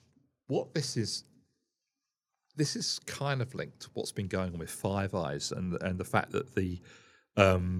what this is this is kind of linked to what's been going on with Five Eyes and and the fact that the um,